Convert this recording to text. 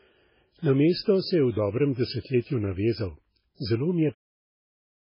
Na mesto se je v dobrem desetletju navezal: "Zelo mi je pri srcu.